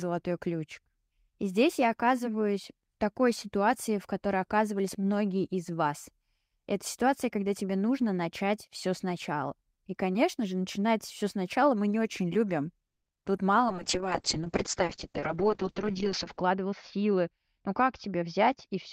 золотой ключик. И здесь я оказываюсь в такой ситуации, в которой оказывались многие из вас. Это ситуация, когда тебе нужно начать все сначала. И, конечно же, начинать все сначала мы не очень любим. Тут мало мотивации. Но ну, представьте, ты работал, трудился, вкладывал силы. Ну как тебе взять и все